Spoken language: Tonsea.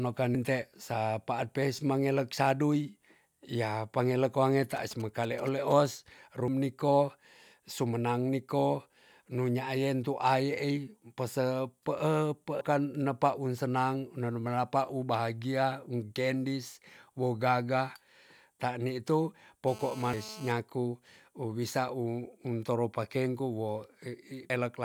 noka rinte sa paat peis mangelek sadui ya pangelek wange taais mekaleo leos rumendem ni ko sumenang niko nu nyaayen tua yaai um pese peei nokan ene paun sena bahagia ung kendis so gaga ta nitu po koman wes nyaku u wisa un un toro pakeng ku wo papaelek